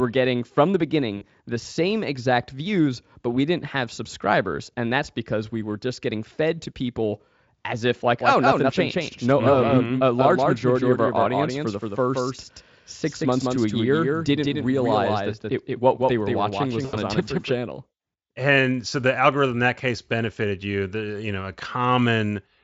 were getting from the beginning the same exact views, but we didn't have subscribers. And that's because we were just getting fed to people as if, like, oh, nothing changed. No, um, mm-hmm. um, a large majority of our audience for the first six months to a year didn't realize that it, what they were watching was on a different channel. And so the algorithm in that case benefited you. The you know a common